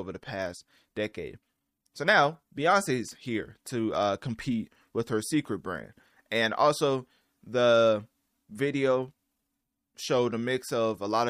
over the past decade. So now Beyonce's here to uh, compete with her Cécred brand, and also the video showed a mix of a lot